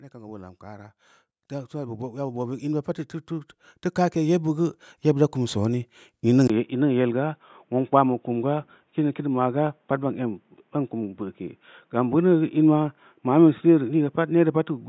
kam ko boo lam kaara, yabi bobi in bira pad teu tunu teu ka’ke yebbu geu, yebbu kum sooni, in ningn yel ga nueong kpam bu kum ga, kuni-kimi kumga, pad ban kum veu’ke gam beuneu ina mabin see neere pad teu geu